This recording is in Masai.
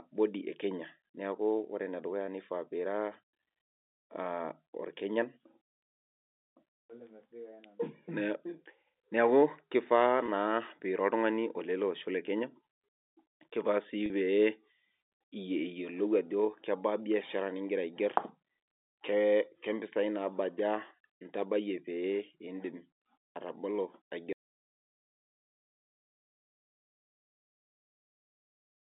kodi e Kenya. neeku ore, ene dukuya nifaa pee ira olkenyan. neeku kifaa naa pee ira oltungani ololosho le kenya. kigaa sii pee eyiolou ajo kebaa biashara nigir ke mpisai naabaya intabayie pee, idim atabolo aigero tenikingor